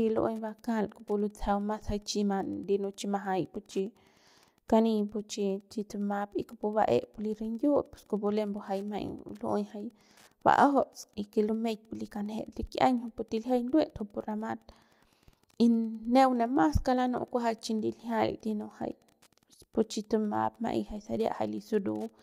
lu'uey kupu lu'uey bakal lutsajau mas jay yino chi majay pu chi kani pu chi tsuma'ap y kupu ba'e pu li rinyiu pus kupu lembu jay maiñ jay ba'ajauts y que luemeik pu li kanjet likiañ tiljiañ nduet kupu ramat y neuk ne mas kuas lanu'u kuas jay chi ndiljial ndino pu chi tsuma'ap ma'ey jay saria li suru